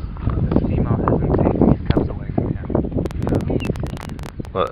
Well,